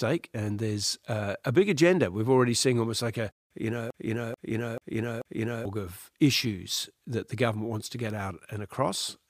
stake, and there's uh, a big agenda. We've already seen almost like a you know, of issues that the government wants to get out and across.